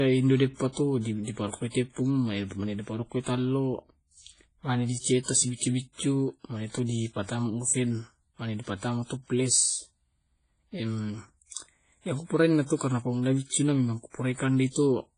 bangsai do deppa to diparokkoi tepung, mane di parokkoi tallo, mane dicetak sibuccu-biccu, mane tu dipatama oven, mane tu dipattama toples, yaki purainna to karena pamulai biccu na kupurai kandei natu